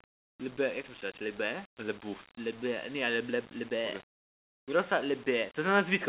Leb. jak to przeczytać? Leb? Lebów. Leb. nie, ale Leb. Lebe. Rosa Lebe. To za nazwisko